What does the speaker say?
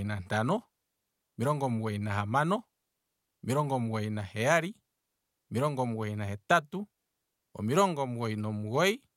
nantano, omilongo omugoyi nahamano, omilongo omugoyi naheyali, omilongo omugoyi nahetatu, omilongo omugoyi nomugoyi,